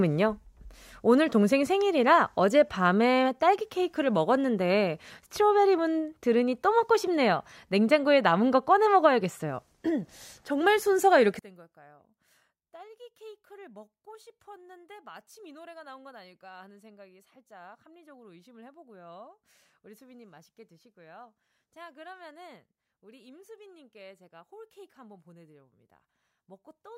님은요. 오늘 동생 생일이라 어제 밤에 딸기 케이크를 먹었는데 스트로베리 문 들으니 또 먹고 싶네요. 냉장고에 남은 거 꺼내 먹어야겠어요. 정말 순서가 이렇게 된 걸까요? 딸기 케이크를 먹고 싶었는데 마침 이 노래가 나온 건 아닐까 하는 생각이 살짝 합리적으로 의심을 해보고요. 우리 수빈님 맛있게 드시고요. 자, 그러면은 우리 임수빈님께 제가 홀케이크 한번 보내드려봅니다. 먹고 또